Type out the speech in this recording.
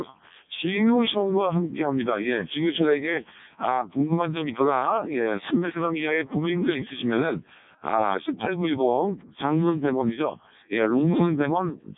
진우션과 함께 합니다. 예, 진우션에게, 아, 궁금한 점 있거나, 예, 300g 이하의 고민들 있으시면은, 아, 샵8910 장문 100원이죠. 예, 롱문 100원,